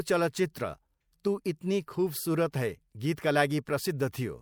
चलचित्र 'तु इतनी खूबसूरत है' गीतका लागि प्रसिद्ध थियो।